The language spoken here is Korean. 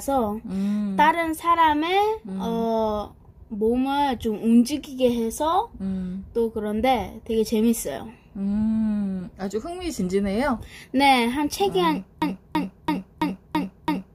음. 다른 사람의 음. 어 몸을 좀 움직이게 해서 음. 또 그런데 되게 재밌어요. 음, 아주 흥미진진해요. 네, 한 책이 아. 한